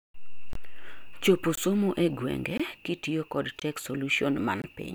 chopo somo e gwenge kitiyo kod Tech Solution man piny